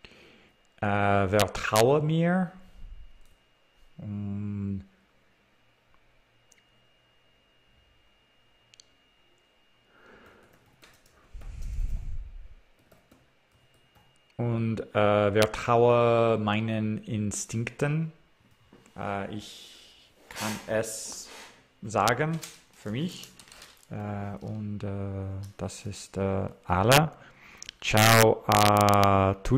äh, vertraue mir und äh, eh, vertraue meinen Instinkten. Äh, ich kann es sagen für mich. Äh, und das ist alle. Ciao a